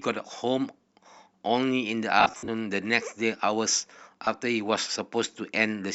got home only in the afternoon the next day hours after he was supposed to end the